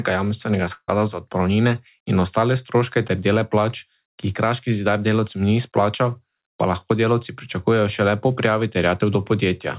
jamstvenega sklada za odpravnine in ostale stroške ter dele plač, ki jih Kraški zidar delavcem ni izplačal, pa lahko delavci pričakujejo šele po prijavi terjatev do podjetja.